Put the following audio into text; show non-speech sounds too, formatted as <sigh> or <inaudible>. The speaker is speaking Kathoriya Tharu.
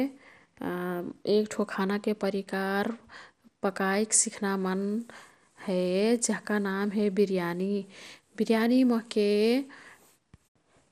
<hesitation> एक्ठो खानाके परिकार पकाईक् सिख्ना मन् हे। जेह्का नाम हे बिर्यानी। बिर्यानी मोह्के